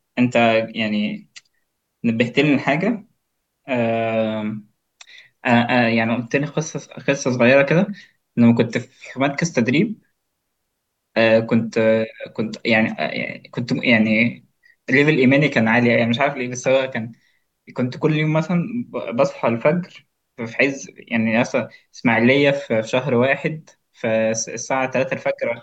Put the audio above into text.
انت يعني نبهتني لحاجه آه آه يعني قلت لي قصة قصة صغيرة كده لما كنت في مركز تدريب آه كنت آه كنت يعني آه يعني- كنت يعني ليفل إيماني كان عالي يعني مش عارف ليه بس هو كان كنت كل يوم مثلا ب- بصحى الفجر في عز يعني مثلا إسماعيلية في في شهر واحد فالساعة 3 الفجر